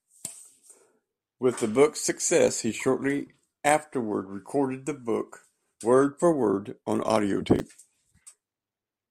With the book's success, he shortly afterward recorded the book, word-for-word, on audio tape.